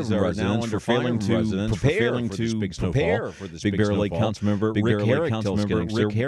are now under fire from residents for failing to prepare for this big snowfall. Big Bear Lake Councilmember Rick